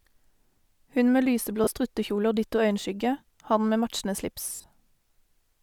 Hun med lyseblå struttekjole og ditto øyenskygge, han med matchende slips.